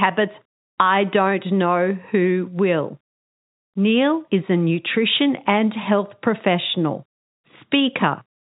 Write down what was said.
habits, I don't know who will. Neil is a nutrition and health professional, speaker,